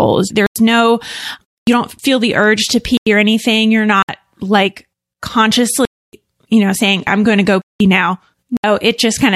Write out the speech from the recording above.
holes. There's no, you don't feel the urge to pee or anything. You're not like consciously, you know, saying, I'm going to go pee now. No, it just kind